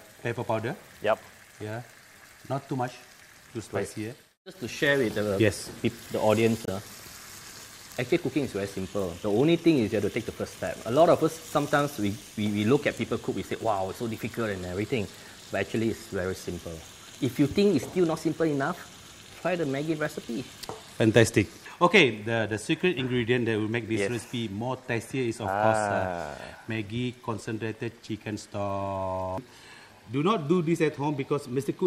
pepper powder. Yep. Yeah. Not too much, too spicy. Right. Eh? Just to share with the, uh, yes. the audience, uh, actually cooking is very simple. The only thing is you have to take the first step. A lot of us, sometimes we, we, we look at people cook, we say, wow, it's so difficult and everything. But actually, it's very simple. If you think it's still not simple enough, try the Maggi recipe. Fantastic. Okay, the, the secret ingredient that will make this yes. recipe more tastier is, of ah. course, uh, ah. Maggi concentrated chicken stock. do not do this at home because Mr. Koo